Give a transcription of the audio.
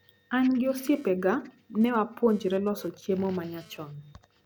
An gi osiepega newapuonjre loso chiemo manyachon.